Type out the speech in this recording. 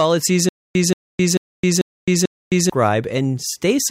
call it season subscribe and stay